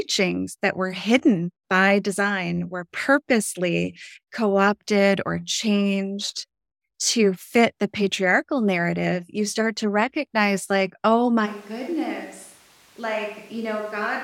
teachings that were hidden by design, were purposely co opted or changed to fit the patriarchal narrative, you start to recognize, like, oh my goodness, like, you know, God